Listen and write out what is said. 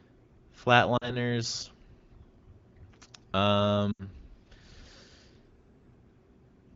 Flatliners. Um,